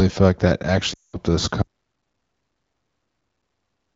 feel like that actually helped us come